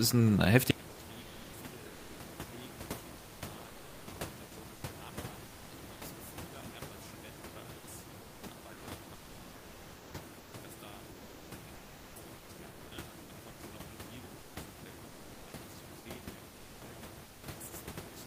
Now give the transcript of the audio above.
ist ein heftiger Betrieb und viele Kollegen und viel Personal, viel Organisation. Aber ich hatte immer das Gefühl da, egal ob als Student oder als ähm, Mitarbeiter, hat man da gearbeitet tatsächlich, dass da irgendwie noch der kurze Draht herrscht. Ne? Also man konnte noch mit jedem irgendwie so per Du und man hat sich gesehen in der Kantine. Und das ist in manchen anderen